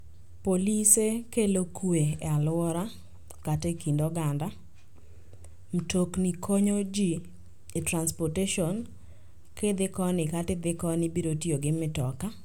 Polise kelo kwe e alwora kata e kind oganda. Mtokni konyo ji e transportation, kidhi koni kata idhi koni ibrotiyo gi mtoka